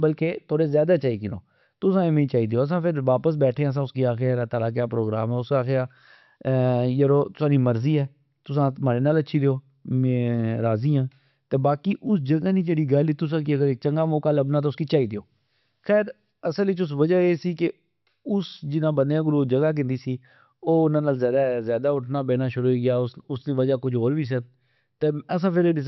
بلکے تھوڑے ذئدہ چائی کنو ۔اسا فر واپس بیٹھے آ اسا اسی آکھیا تاڑا کہ پروگرام آ اس آکھیا تسا نی مرضی اہہ، تسا ماڑے نال اچھی ریو میں راضی آ۔ باقی اس جگہ نی جیڑی گل ای تسا کی اک چنگہ موقع لبنا تہ تسا چائی دیو ۔خیر اصل اچ وجہ اے سی کہ اس جنا بندیا کولو جگہ کندی سی ،او انا نال ذئدہ اٹھنا بینا شروع ہوئی گیا اسنی وجہ کج ہور وی سن اسا فر اے